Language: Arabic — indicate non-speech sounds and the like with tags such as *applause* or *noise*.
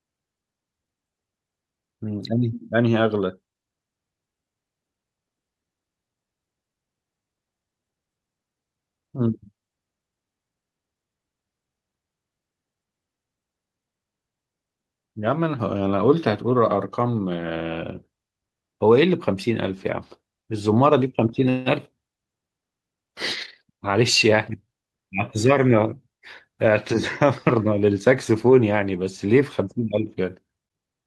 مم، انهي انهي اغلى مم. يا عم انا انا قلت هتقول ارقام آه، هو ايه اللي ب 50000 يا عم الزماره دي ب 50000 معلش يعني اعتذرنا اعتذرنا *laughs* للساكسفون يعني بس ليه في 50000 يعني